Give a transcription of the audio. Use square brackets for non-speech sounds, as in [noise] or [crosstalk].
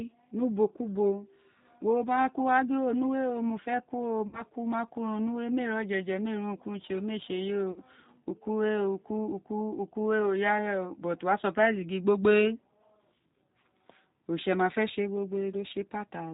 nu ubo ku tibo wo gin onuwè mo ku mó wa ku onuwe mr éè rí oje je mi éè rí urun ku urun tsí éè uku uka uku uku uku ọ ya rén ọ [unintelligible] gin gbog bowe oritse ma fẹ tsí éè gbog bowé o̱ tse pata